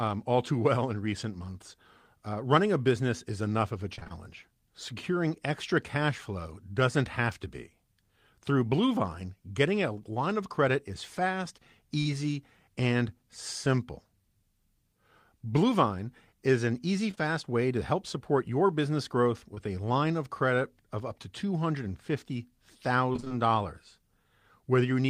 um, all too well in recent months, uh, running a business is enough of a challenge. Securing extra cash flow doesn't have to be. Through Bluevine, getting a line of credit is fast, easy, and simple. Bluevine is an easy, fast way to help support your business growth with a line of credit of up to $250,000. Whether you need